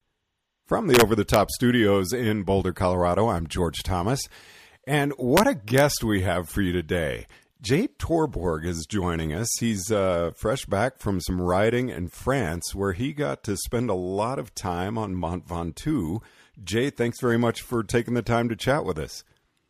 From the Over the Top Studios in Boulder, Colorado, I'm George Thomas. And what a guest we have for you today. Jay Torborg is joining us. He's uh, fresh back from some riding in France where he got to spend a lot of time on Mont Ventoux. Jay, thanks very much for taking the time to chat with us.